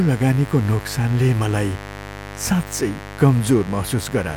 लगानीको नोक्सानले मलाई साँच्चै कमजोर महसुस गरायो।